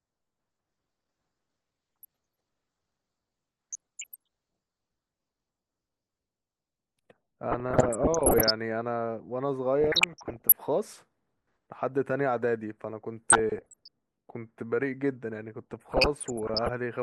انا اه يعني انا وانا صغير كنت في خاص لحد تاني اعدادي فانا كنت كنت بريء جدا يعني كنت في خاص واهلي